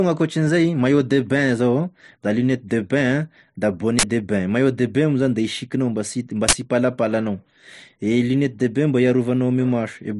ao gn'ankoatran'izay, maillot de bain zao ah, da lunettes de bain ah, da bonnet de bain, maillot de bain moa zany de i sikinao mba sy hita- mba sy hipalapala anao, e lunettes de bain mba hiarovanao ame maso, e